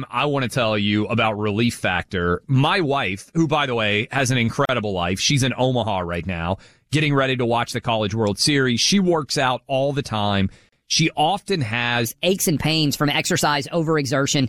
I want to tell you about Relief Factor. My wife, who by the way has an incredible life, she's in Omaha right now, getting ready to watch the College World Series. She works out all the time. She often has aches and pains from exercise, overexertion,